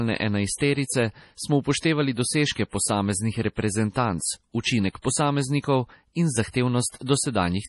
enajsterice smo upoštevali dosežke posameznih reprezentanc, učinek posameznikov in zahtevnost dosedanjih